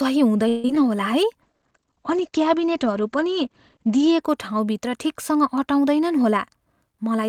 सही हुँदैन होला है, अनि क्याबिनेटहरू पनि दिइएको ठाउँभित्र ठिकसँग अँटाउदैनन् होला। मलाई